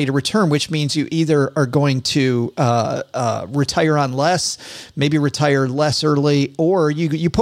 of return, which means you either are going to uh, uh, retire on less, maybe retire less early, or you you put